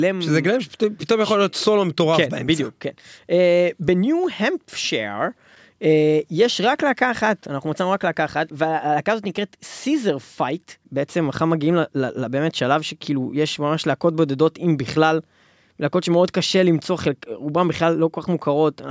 גלם... שזה גלם שפתאום יכול להיות סולו מטורף כן, באמצע. כן, בדיוק, כן. בניו המפשייר, uh, אה, יש רק להקה אחת, אנחנו מצאנו רק להקה אחת, והלהקה הזאת נקראת סיזר פייט, בעצם אחר מגיעים לבאמת שלב שכאילו יש ממש להקות בודדות אם בכלל, להקות שמאוד קשה למצוא, חלק, רובן בכלל לא כל כך מוכרות,